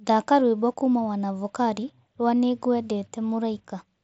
thaka rwĩmbo kũuma wanavokali rwa nĩngwendete mũraĩka